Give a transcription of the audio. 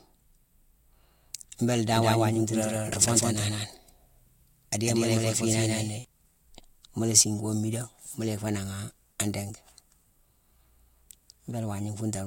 Mbéle dan waagna nfuuntu roog nruu fontuna ni. Adééne mu la yick foo fiinangh né, mu la siigo, miidangh, mu yick foo nangha an dingi. Mbééla waagna nfuuntame